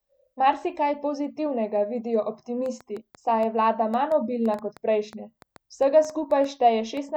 Marsikaj pozitivnega vidijo optimisti, saj je vlada manj obilna kot prejšnje, vsega skupaj šteje